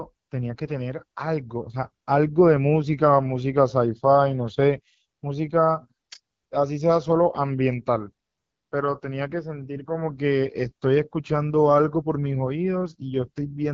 tenía que tener algo, o sea, algo de música, música sci-fi, no sé, música, así sea solo ambiental. pero tenía que sentir como que estoy escuchando algo por mis oídos y yo estoy viendo